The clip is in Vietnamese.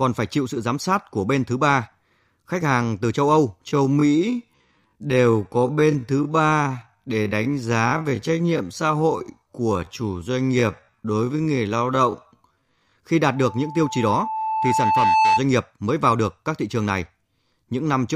còn phải chịu sự giám sát của bên thứ ba. Khách hàng từ châu Âu, châu Mỹ đều có bên thứ ba để đánh giá về trách nhiệm xã hội của chủ doanh nghiệp đối với người lao động. Khi đạt được những tiêu chí đó thì sản phẩm của doanh nghiệp mới vào được các thị trường này. Những năm trước